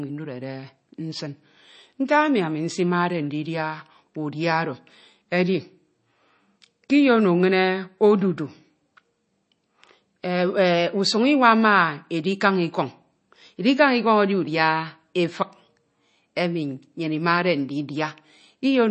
mmi ndude nsin. Ntak emi ami nsimade ndidia udia oro edi k'iyeno nñ odudu, usuñ iwa ma edikan ikọñ, edikan ikọñ edi udia efik emi nnyin imade ndidia iyeno